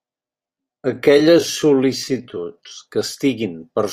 Aquelles sol·licituds que estiguin per